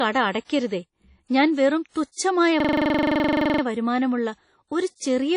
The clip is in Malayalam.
കട അടയ്ക്കരുതേ. ഞാൻ വെറും തുച്ഛമായ വരുമാനമുള്ള ഒരു ചെറിയ